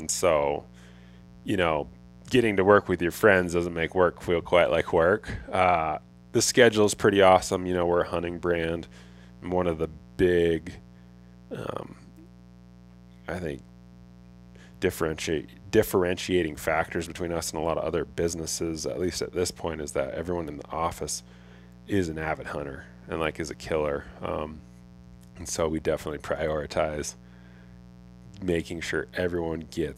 so you know, getting to work with your friends doesn't make work feel quite like work. Uh, the schedule is pretty awesome. You know, we're a hunting brand. And one of the big, um, I think, differentiate differentiating factors between us and a lot of other businesses, at least at this point, is that everyone in the office is an avid hunter and like is a killer. Um, and so we definitely prioritize making sure everyone gets